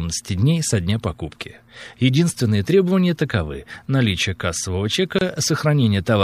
14 дней со дня покупки. Единственные требования таковы – наличие кассового чека, сохранения